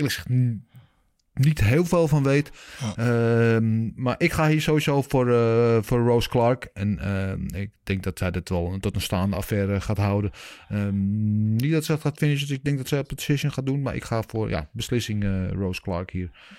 eerlijk gezegd niet heel veel van weet. Ehm, maar ik ga hier sowieso voor, voor Rose Clark. En ehm, ik denk dat zij dit wel tot een staande affaire gaat houden. Ehm, niet dat ze gaat finishen. Dus ik denk dat ze het decision gaat doen. Maar ik ga voor ja, beslissing Rose Clark hier.